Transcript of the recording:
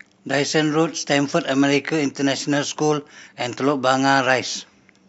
Dyson Road Stamford American International School and Telok Blangah Rise